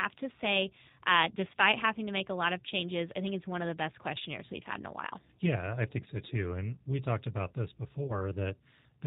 to say, uh, despite having to make a lot of changes, I think it's one of the best questionnaires we've had in a while. Yeah, I think so too. And we talked about this before that